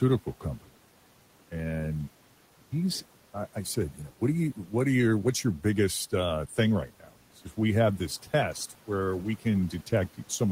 company, and he's. I, said, you know, what do you, what are your, what's your biggest uh, thing right now? he says, we have this test where we can detect so